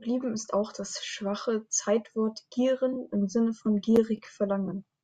geblieben ist auch das schwache Zeitwort gieren im Sinne von "gierig verlangen.